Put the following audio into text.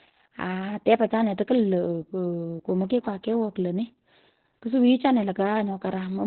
Aaa tepan achane tukwul lo, kemchekekwa keghnwon lenee. Kusuwoyi ochane lo kaghan nyo karam.